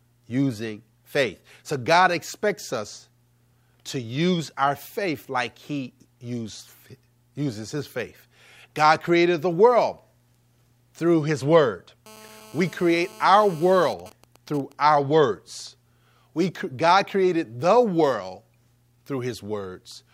using faith. So God expects us to use our faith like He used, uses His faith. God created the world through His Word. We create our world through our words. We, God created the world through His words.